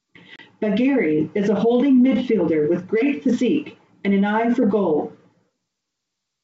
Bagheri is a holding midfielder with great physique and an eye for goal.